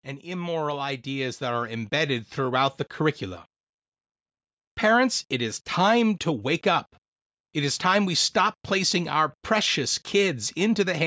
and immoral ideas that are embedded throughout the curricula. Parents, it is time to wake up. It is time we stop placing our precious kids into the